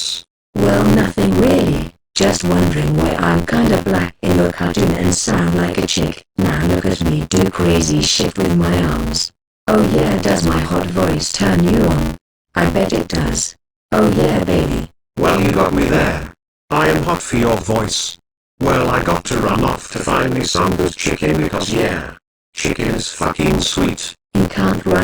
Well nothing really, just wondering why I'm kinda black in your cartoon and sound like a chick, now look at me do crazy shit with my arms. Oh yeah does my hot voice turn you on? I bet it does. Oh yeah baby. Well you got me there. I am hot for your voice. Well I got to run off to find me some good chicken because yeah. Chicken is fucking sweet. You can't run